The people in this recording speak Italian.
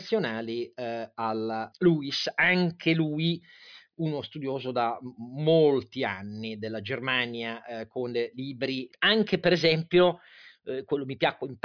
internazionali eh, alla LUIS, anche lui uno studioso da molti anni della Germania eh, con libri anche per esempio eh, quello mi piacque in